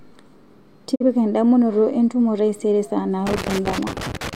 tipika endamunoto entumo taisere saa naudo endama